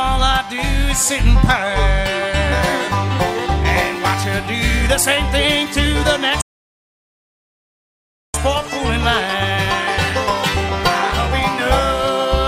all I do is sit and pine and watch her do the same thing to the next poor fool in line. All we know